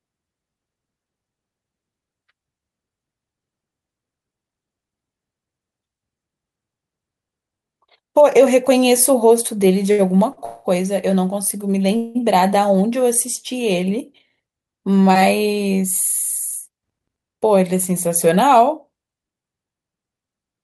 Pô, eu reconheço o rosto dele de alguma coisa, eu não consigo me lembrar da onde eu assisti ele, mas. Pô, ele é sensacional.